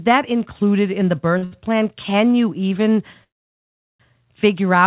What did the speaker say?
that included in the birth plan? Can you even figure out